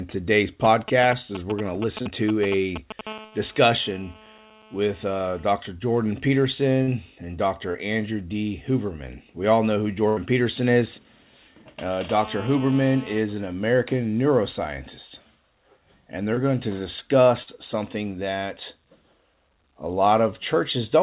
today's podcast is we're going to listen to a discussion with uh, Dr. Jordan Peterson and Dr. Andrew D. Huberman. We all know who Jordan Peterson is. Uh, Dr. Huberman is an American neuroscientist. And they're going to discuss something that a lot of churches don't